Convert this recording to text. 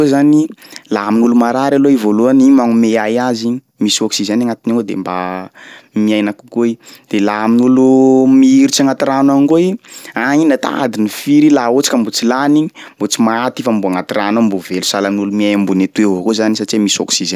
koa zany laha amin'olo marary aloha i voalohany i magnome ay azy igny, misy oxygène agnatiny ao de mba miaina kokoa i de laha amin'olo mihiritry agnaty rano agny koa i agny i nata adiny firy i laha ohatsy ka mbo tsy lany igny mbo tsy maty i fa mbo agnaty rano ao mbo velo sahala an'olo miay ambony atoy avao koa zany satsia misy